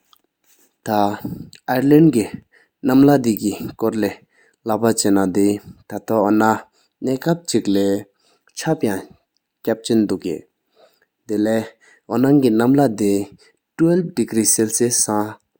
ཐཱ ཨའི་ལནཌ གི ནམ་ལྷ་བདེ་ཀེ ཀོར་ལས་བླ་པ་ཆེ་ན དེ་དེ ཨོ ན ན་ཀཔ་གཅིག་ལས་ཆབ་ཡང་ཀཔ་ཆེན་འདུགས་། དེ་ལའི ཨོ་ནངས་དེ བཅུ་བཞིན དཀར་ཆིལ ཚད་ལོང་སོ་འདུགས་།